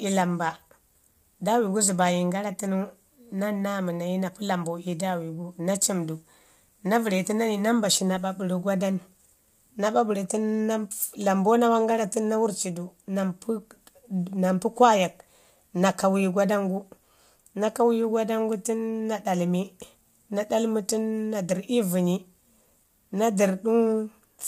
lambau. Daawi gu zə baayin gara tənu, nan na mi nayi na pi lambau ii daawi gu na cimu du, na vare tənu na nai na mbashi na ɓaɓari gwadanu na ɓaɓari tənu nam lambau nawan gara tənu, na warci du, na mpi kaayak na kauyi gwadanu gu. Na kauyi gwadan gu təni na na ɗalmu tənu na dərr'i ii vənyi nadərrɗu